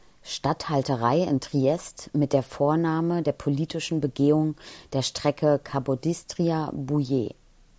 Statthalterei in Triest mit der Vornahme der politischen Begehung der Strecke Capodistria–Buje.